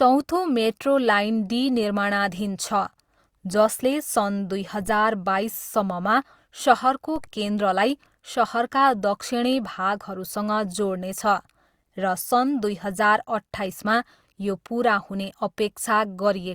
चौथो metro line D निर्माणाधीन छ, जसले सन् दुई हजार बाइससम्ममा सहरको केन्द्रलाई सहरका दक्षिणी भागहरूसँग जोड्नेछ र सन् दुई हजार अट्ठाइसमा यो पुरा हुने अपेक्षा गरिएको